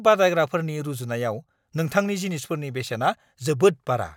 बादायग्राफोरनि रुजुनायाव नोंथांनि जिनिसफोरनि बेसेना जोबोद बारा!